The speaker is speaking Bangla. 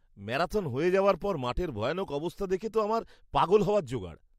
ম্যারাথন হয়ে যাওয়ার পর মাঠের ভয়ানক অবস্থা দেখে তো আমার পাগল হওয়ার জোগাড়!